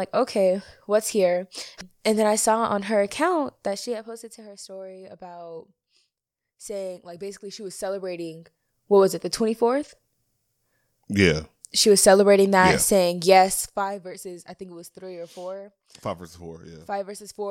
like, okay, what's here? And then I saw on her account that she had posted to her story about saying, like, basically she was celebrating, what was it, the 24th? Yeah. She was celebrating that, yeah. saying, Yes, five versus, I think it was three or four. Five versus four, yeah. Five versus four,